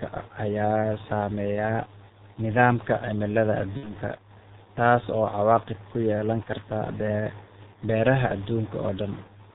ayaa saameeya nidaamka cimilada adduunka, taas oo cawaaqib ku yeelan karta beeraha adduunka oo dhan.